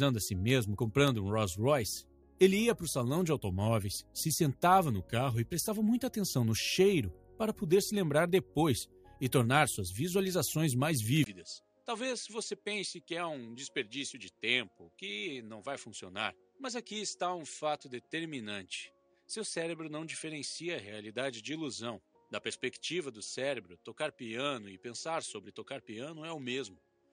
a si mesmo comprando um Rolls Royce, ele ia para o salão de automóveis, se sentava no carro e prestava muita atenção no cheiro para poder se lembrar depois e tornar suas visualizações mais vívidas. Talvez você pense que é um desperdício de tempo, que não vai funcionar, mas aqui está um fato determinante. Seu cérebro não diferencia a realidade de ilusão. Da perspectiva do cérebro, tocar piano e pensar sobre tocar piano é o mesmo.